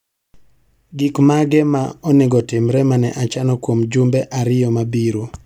Gik mage ma onego otimre mane achano kwom jumbe ariyo mabiro?